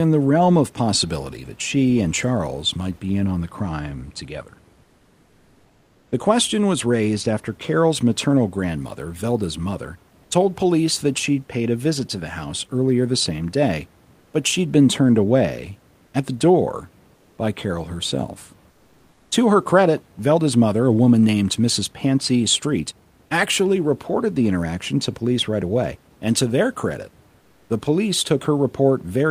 the realm of possibility that she and Charles might be in on the crime together? The question was raised after Caril's maternal grandmother, Velda's mother, told police that she'd paid a visit to the house earlier the same day, but she'd been turned away, at the door, by Caril herself. To her credit, Velda's mother, a woman named Mrs. Pansy Street, actually reported the interaction to police right away, and to their credit, the police took her report very